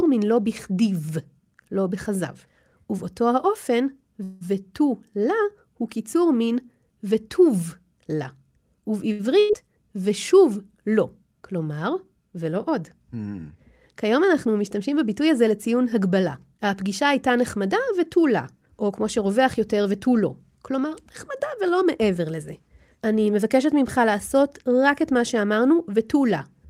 מן לא בכדיב, לא בכזב. ובאותו האופן, ותו לה הוא קיצור מן וטוב לה. ובעברית, ושוב לא. כלומר, ולא עוד. Mm. כיום אנחנו משתמשים בביטוי הזה לציון הגבלה. הפגישה הייתה נחמדה ותו לה, או כמו שרווח יותר ותו לא. כלומר, נחמדה ולא מעבר לזה. אני מבקשת ממך לעשות רק את מה שאמרנו ותו לא.